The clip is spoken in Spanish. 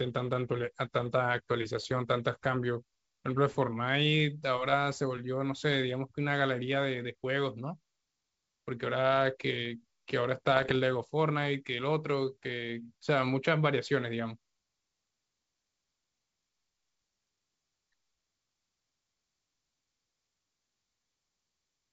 tan, tanto, le- a tanta actualización, tantos cambios. Por ejemplo, Fortnite ahora se volvió, no sé, digamos que una galería de de juegos, ¿no? porque ahora que, que ahora está que el Lego Fortnite, que el otro, que, o sea, muchas variaciones, digamos.